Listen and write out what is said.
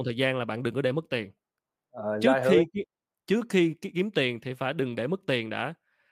thời gian là bạn đừng có để mất tiền à, trước khi trước khi kiếm tiền thì phải đừng để mất tiền đã